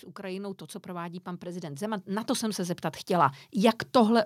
s Ukrajinou to, co provádí pan prezident Zeman. Na to jsem se zeptat chtěla, jak tohle